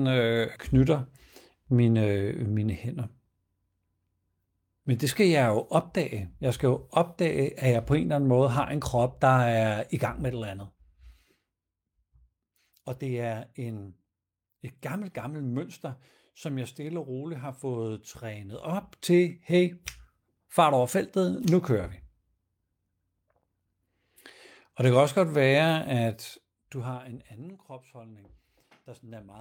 øh, knytter mine, øh, mine hænder. Men det skal jeg jo opdage. Jeg skal jo opdage, at jeg på en eller anden måde har en krop, der er i gang med et eller andet. Og det er en et gammelt, gammelt mønster, som jeg stille og roligt har fået trænet op til, hey, fart over feltet, nu kører vi. Og det kan også godt være, at du har en anden kropsholdning, der sådan er meget